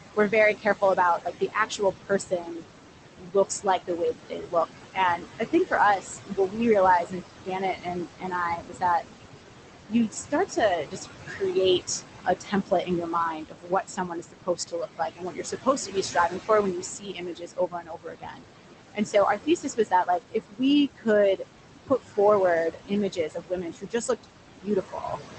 we're very careful about like the actual person looks like the way that they look. And I think for us, what we realized and Janet and, and I was that – you start to just create a template in your mind of what someone is supposed to look like and what you're supposed to be striving for when you see images over and over again. And so our thesis was that like if we could put forward images of women who just looked beautiful